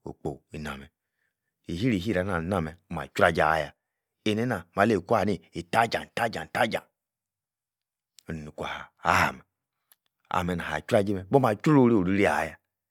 okpo ina-meh. E-hrir-hiri ah-nah-nah meh, omah jruaja-ah-yah eineina malei ikunah ni itajan-tajan-tajan onu-nikwah aha-meh ah-meh nikwah jruajei-meh, boma jru-rori oriri-ayah,